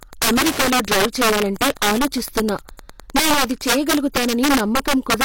అమెరికాలో డ్రైవ్ చెయ్యాలంటే ఆలోచిస్తున్నా. నేను అది చేయగలుగుతానని నమ్మకం